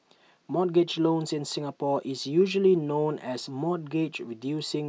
mortgage loan in Singapore is usually known as mortgage reducing